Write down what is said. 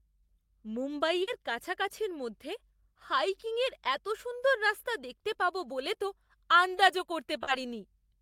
মুম্বইয়ের কাছাকাছির মধ্যে হাইকিংয়ের এত সুন্দর রাস্তা দেখতে পাবো বলে তো আন্দাজও করতে করিনি!